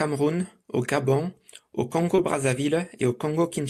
Cameroun, au Gabon, au Congo-Brazzaville et au Congo-Kinshasa.